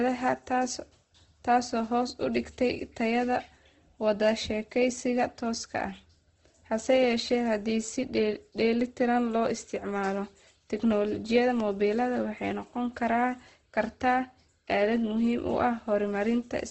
tasi oo hos udigtey tayada wadashekeysiga toska ah hasayeshe hadi sii deli tiran loo istacmalo teknologiyada mobelada waxay noqoni karan karta alad muhim uah hormarinta